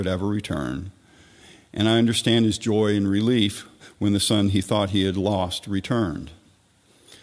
ever return. And I understand his joy and relief when the son he thought he had lost returned.